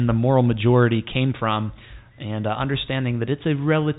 and the moral majority came from, and uh, understanding that it's a relatively